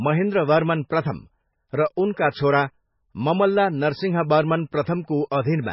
महेन्द्रवर्मन प्रथम र उनका छोरा ममल्ला नरसिंहवर्मन प्रथमको अधीनमा